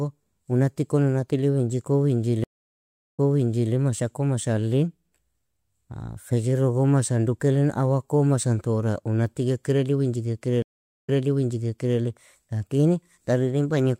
unatikon, unatili, winjiko, winjili, mashako, mashallin, fejiro gon, mashan dukelin, awakon, mashantora unatig ekireli, winjig ekireli, lakini tar irin bagnye